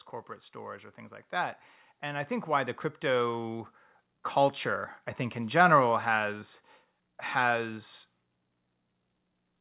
corporate stores or things like that. And I think why the crypto culture, I think in general, has has